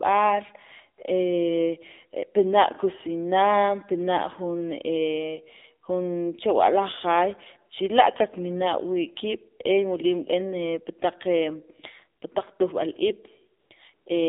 pina' kikusinan, pi jun he jun chewa' laj jaay chila' kikmina' wii' kiib', e in wilim re'en pi taq he pi taq tujb'al iib',